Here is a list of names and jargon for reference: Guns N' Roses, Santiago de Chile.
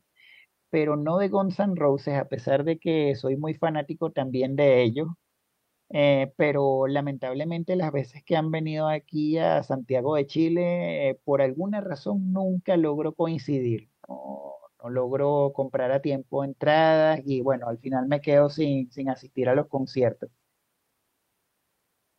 pero no de Guns N' Roses, a pesar de que soy muy fanático también de ellos. Eh, pero lamentablemente las veces que han venido aquí a Santiago de Chile, eh, por alguna razón nunca logro coincidir. No, no logro comprar a tiempo entradas y bueno, al final me quedo sin, sin asistir a los conciertos.